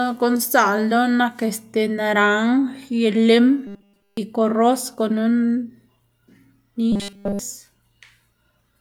guꞌn sdzaꞌl ldoná nak este naranj y lim y koros gunu nix pues.